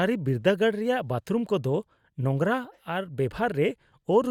ᱵᱤᱨᱫᱟᱹᱜᱟᱲ ᱨᱮᱭᱟᱜ ᱵᱟᱛᱷᱨᱩᱢ ᱠᱚᱫᱚ ᱱᱚᱝᱨᱟ ᱟᱨ ᱵᱮᱣᱦᱟᱨ ᱨᱮ